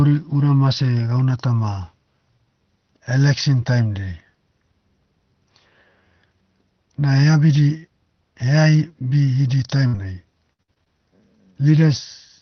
ori uramase gauna ta ma, election taim'diai. Na heabidi, heai, bi hidi taim nai, leaders,